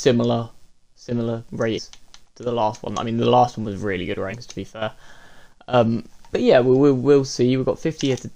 similar similar ratings to the last one. I mean the last one was really good ratings to be fair. Um, but yeah, we will we'll see. We've got 50 here